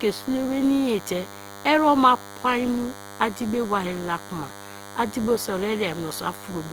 ke sule nwenii te erebo pain mu adi be wari la kuma, adi bu bo ore ria mioso a furo bio